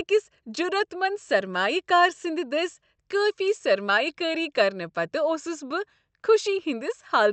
أکس جرعت منٛد سرمایہ كار سٕنٛد دٔسۍ کٲفی سرمایہ کٲری کرنہٕ پتہٕ اوسس بہٕ خوشی ہٕنٛدس